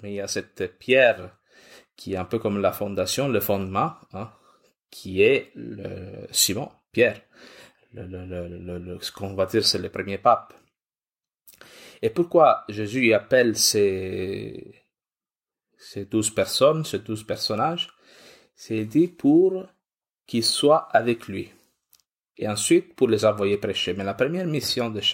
mais il y a cette pierre qui est un peu comme la fondation, le fondement, hein, qui est le Simon, Pierre. ce qu'on va dire, c'est le premier pape. Et pourquoi Jésus appelle ces, ces douze personnes, ces douze personnages C'est dit pour qu'ils soient avec lui. Et ensuite, pour les envoyer prêcher. Mais la première mission de chaque